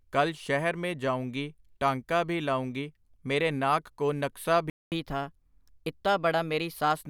ਕੱਲ ਸ਼ਹਿਰ ਮੇਂ ਜਾਉਂਗੀ ਟਾਂਕਾ ਭੀ ਲਾਉਂਗੀ, ਮੇਰੇ ਨਾਕ ਕੋ ਨਕਸਾ ਭੀ ਥਾ, ਇੱਤਾ ਬੜਾ ਮੇਰੀ ਸਾਸ